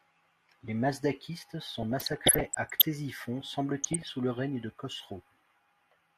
Les mazdakistes sont massacrés à Ctésiphon semble-t-il sous le règne de Khosro.